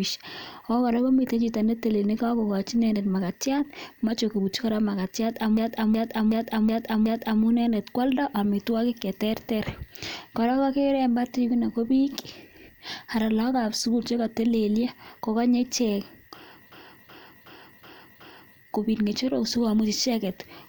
amishe. Ago kora komiten chito ne telil ne kagokochi inendet magatiat moche ko butyi kora magtiat amun inendet koalda amitwogik che terter. Kora agere en batet, ko biik anan lagok ab sugul che kotelelyo kogonye ichek kobit ng'echerok asikomuch icheget